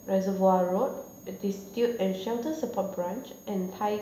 Reservoir Road Destitute and Shelter Support Branch and Tai